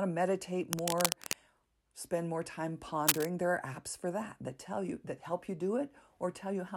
to meditate more, spend more time pondering. There are apps for that that tell you that help you do it or tell you how